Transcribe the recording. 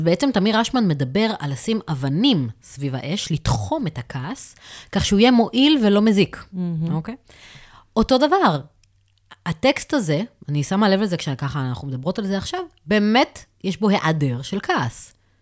בעצם תמיר אשמן מדבר על לשים אבנים סביב האש, לתחום את הכעס, כך שהוא יהיה מועיל ולא מזיק, אוקיי? Mm-hmm. Okay? אותו דבר, הטקסט הזה, אני שמה לב לזה כשככה אנחנו מדברות על זה עכשיו, באמת יש בו היעדר של כעס.